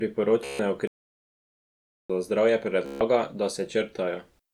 priporočene ukrepe za zdravje predlaga, da se črtajo.